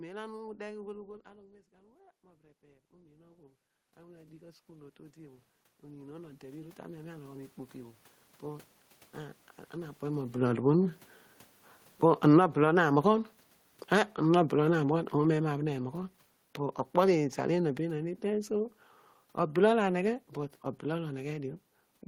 amem olo ana ughi meesi ka ana ughol mo obherepeer oh, mu miin obho bho, oony todi adigh a sukut obho ami unogho zool mi ikpok omiin bho no ode ishin ikpoki asutkul oogy obhe eedi ta aro ami, anem ndighi lana pank onuma, po onon oblol na moghan, ah, onon oblel namoghon omo emo bho nemogbon bho neai i teeny obll enna anaghe bu obhol oneghe dio